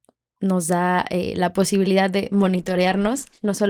nos da la posibilidad de monitorearnos, no solo